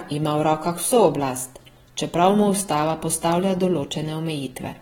ima v rokah vso oblast, čeprav mu ustava postavlja določene omejitve.